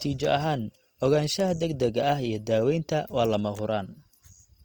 Natiijo ahaan, ogaanshaha degdega ah iyo daawaynta waa lama huraan.